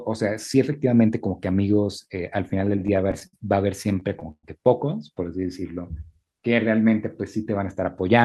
o sea, sí efectivamente como que amigos, eh, al final del día va a, haber, va a haber siempre como que pocos, por así decirlo, que realmente pues sí te van a estar apoyando,